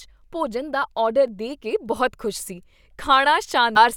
ਭੋਜਨ ਦਾ ਆਰਡਰ ਦੇ ਕੇ ਬਹੁਤ ਖੁਸ਼ ਸੀ। ਖਾਣਾ ਸ਼ਾਨਦਾਰ